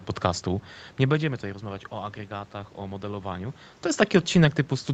podcastu. Nie będziemy tutaj rozmawiać o agregatach, o modelowaniu. To jest taki odcinek typu Studio